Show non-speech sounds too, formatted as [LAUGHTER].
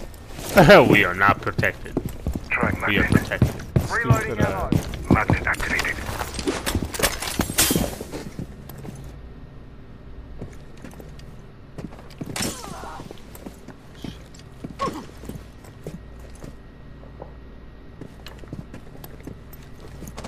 [LAUGHS] we are not protected. we are protected. Reloading your Marked activated.